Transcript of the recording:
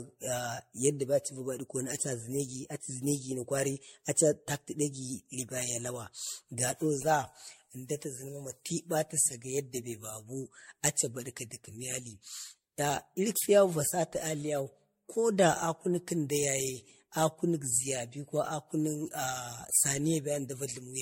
yadda be acha dukwa to lallene achi azənegi na kwari achi a tatkədegi liba ya lawa. gadau za ənda tazənə mama tiba də saga yadda be babu acha bəru dək əmnyali. ah irik fiya vasatu a liyau. koda a kunu kənda yaye, akunu ziya bi kwaya a kunuk ah saniya ben əmda vajlumu